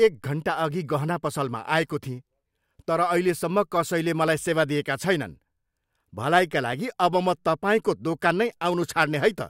एक घन्टाअघि गहना पसलमा आएको थिएँ तर अहिलेसम्म कसैले मलाई सेवा दिएका छैनन्। भलाइका लागि अब म तपाईँको दोकान नै आउनु छाड्ने है त।